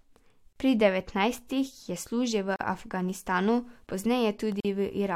Pri devetnajstih je služil v Afganistanu, pozneje tudi v